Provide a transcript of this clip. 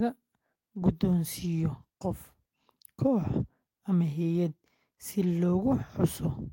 guddoonsiiyo qof, koox ama hay’ad si loogu xuso